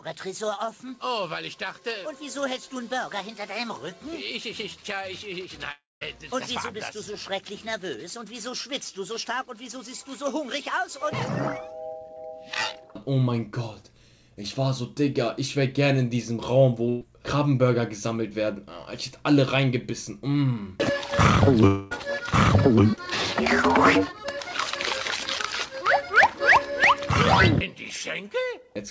Burger-Tresor offen? Oh, weil ich dachte. Und wieso hältst du einen Burger hinter deinem Rücken? Ich, ich, ich, tja, ich, ich, nein, äh. Das, und wieso bist du so schrecklich nervös? Und wieso schwitzt du so stark? Und wieso siehst du so hungrig aus? Und. Oh mein Gott. Ich war so, Digga, ich wäre gerne in diesem Raum, wo Krabbenburger gesammelt werden. Ah, ich hätte alle reingebissen. Mm. In die Schenkel? Jetzt